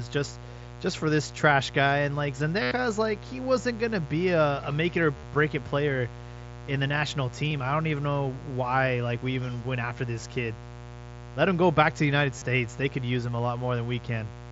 just just for this trash guy. And like Zendejas, like he wasn't gonna be a, a make it or break it player in the national team. I don't even know why like we even went after this kid. Let him go back to the United States. They could use him a lot more than we can.